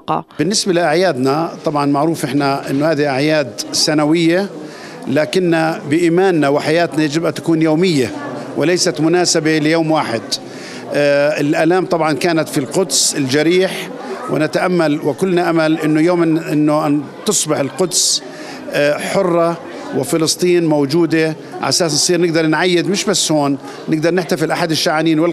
بالنسبة لأعيادنا طبعا معروف إحنا أنه هذه أعياد سنوية لكن بإيماننا وحياتنا يجب أن تكون يومية وليست مناسبة ليوم واحد آه، الآلام طبعا كانت في القدس الجريح ونتأمل وكلنا أمل أنه يوم أنه أن تصبح القدس آه، حرة وفلسطين موجودة على أساس نصير نقدر نعيد مش بس هون نقدر نحتفل أحد الشعانين